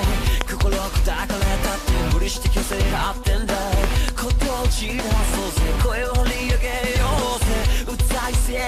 心砕かれたって無理して虚勢張ってんだこっちだそう